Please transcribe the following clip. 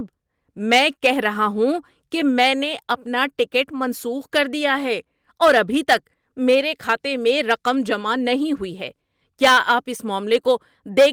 میں کہہ رہا ہوں کہ میں نے اپنا ٹکٹ منسوخ کر دیا ہے اور ابھی تک میرے کھاتے میں رقم جمع نہیں ہوئی ہے۔ کیا آپ اس معاملے کو دیکھ